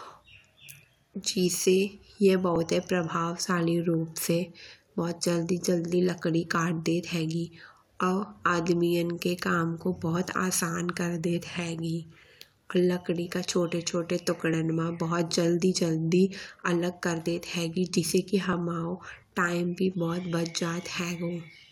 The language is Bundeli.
जिसे ये बहुत ही प्रभावशाली रूप से बहुत जल्दी जल्दी लकड़ी काट देत हेगी। और आदमियन के काम को बहुत आसान कर देत हेगी। और लकड़ी का छोटे छोटे टुकड़न मा बहुत जल्दी जल्दी अलग कर देत हेगी। जिसे की हमाओ टाइम भी बहुत बच जात हैगो।